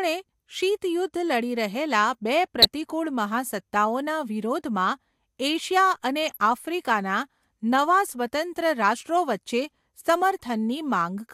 શીત યુદ્ધ લડી રહેલા બે પ્રતિકૂળ મહાસત્તાઓના વિરોધમાં એશિયા અને આફ્રિકાના નવા સ્વતંત્ર રાષ્ટ્રો વચ્ચે સમર્થનની માંગ